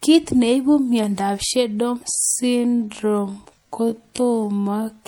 Kit ne ipu miondop Sneddon Syndrome ko tomo